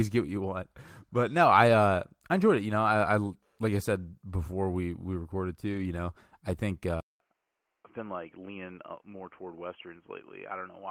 get what you want. But no, I uh, I enjoyed it. You know, I, I like I said before we we recorded too. You know, I think uh, I've been like leaning uh, more toward westerns lately. I don't know why. I just